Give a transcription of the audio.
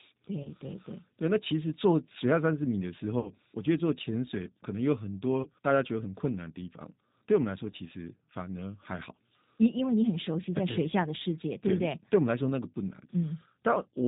始。对对对，对。那其实做水下三十米的时候，我觉得做潜水可能有很多大家觉得很困难的地方，对我们来说其实反而还好。因因为你很熟悉在水下的世界，对不对？对我们来说那个不难。嗯，但我